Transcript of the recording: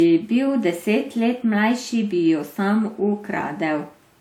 bil deset let mlajši, bi jo sam ukradel.